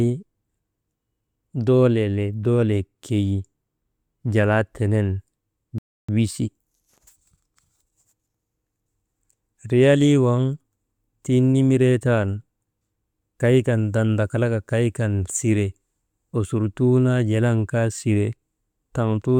ndowlee, le dowlee keyi jaalaa tenen wisi. Riyalii waŋ tiŋ nimiree tan, kay kan ndadakalaka kay sire osurtuu naa jalan kaa sire, taŋtuu